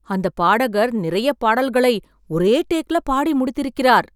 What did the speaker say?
அந்தப் பாடகர் நிறைய பாடல்களை ஒரே டேக் ல பாடி முடித்திருக்கிறார்